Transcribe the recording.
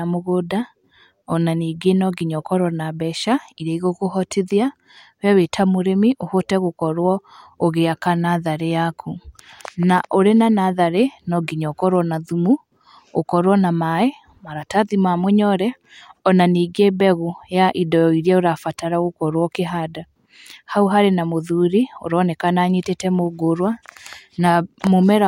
mũgũnda ona ningĩ no nginya ũkorwo na mbeca irĩa igũkũhotithia we wĩta mũrĩmi gũkorwo ũgĩaka natharĩ yaku. Ũrĩ na natharĩ no nginya ũkorwo na thumu, ukorwo na maaĩ, maratathi ma mũnyore, ona ningĩ mbegũ ya indo irĩa ũrabatara gũkorwo ũkĩhanda. Hau harĩ na mũthuri ũronekana anyitĩte mũngũrũa na mũmera